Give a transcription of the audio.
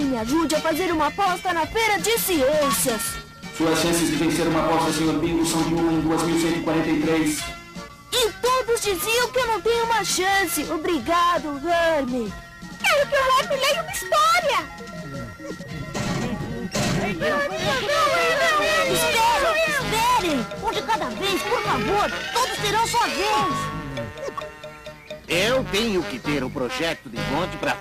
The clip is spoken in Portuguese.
me ajude a fazer uma aposta na feira de ciências. Suas chances de vencer uma aposta, Sr. Bingo, são de 1 em 2.143. E todos diziam que eu não tenho uma chance. Obrigado, Hermie. Quero que o Rap leia uma história. Esperem, esperem! Um de cada vez, por favor. Todos terão sua vez. Eu tenho que ter um projeto de monte para a